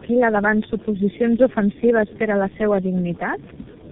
tranquil·la davant suposicions ofensives per a la seua dignitat?